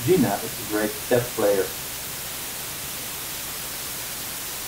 Gina is a great chess player.